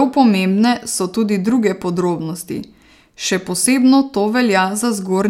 pomembne so tudi druge podrobnosti, še posebno to velja za zgornji